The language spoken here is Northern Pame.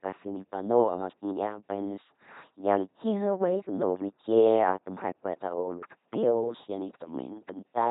casi nip anu ast niña pens niña nkiji bijiy ganu mikie ast meje daul biu kapius ya nip tamen kante